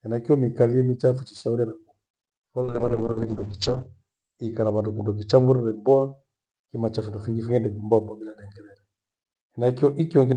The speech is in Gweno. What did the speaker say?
Henaicho miikalie micha fuchishuriana tulolie vana veru kindokicha, vikae na vandu kindokicha, murere mboa kimacho findo fingi fighende mboa mbaa bila dengele nahekio icho ni